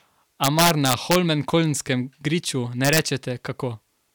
A mar na holmenkollnskem griču ne rečete kako?